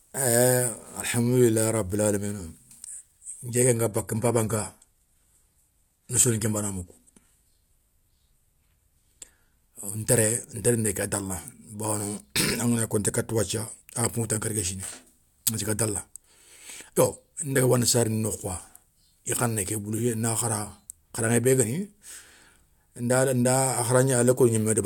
alhamdoulilahi rabilalamina, nké nké nga baka npaba nka, na soninkén bana moukou ntéré ntéréndé ké a dala bawoni angana konté katta a yan pouŋou tankargué siné, wouthié ké a dala, yo ndaga wana sarani nokhouwa i khané ké obligé na khara, kharaŋé bé guéni, nda lécolou gnimé débéri